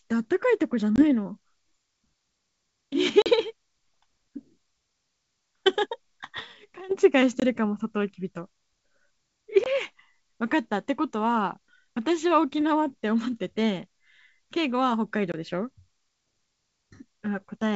ってあったかいとこじゃないのえへへ勘違いしてるかも、サトウキビと。分かった。ってことは、私は沖縄って思ってて、敬語は北海道でしょあ答